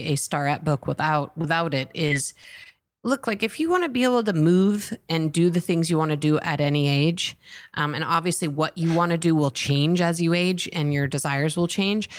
a Starrett book without without it, is look like if you want to be able to move and do the things you want to do at any age, um, and obviously what you want to do will change as you age and your desires will change,